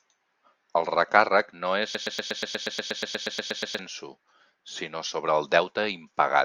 El recàrrec no és sensu, sinó sobre el deute impagat.